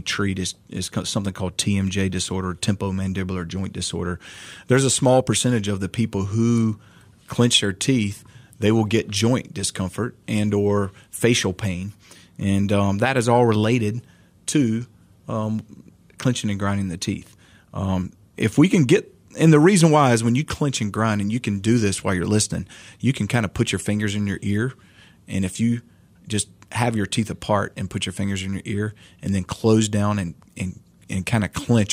treat is is something called TMJ disorder, temporomandibular joint disorder. There's a small percentage of the people who clench their teeth, they will get joint discomfort and or facial pain, and um, that is all related to um, clenching and grinding the teeth. Um, if we can get and the reason why is when you clench and grind, and you can do this while you're listening, you can kind of put your fingers in your ear and if you just have your teeth apart and put your fingers in your ear and then close down and, and, and kind of clench